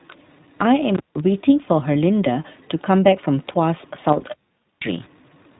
I am waiting for Herlinda to come back from Tuas South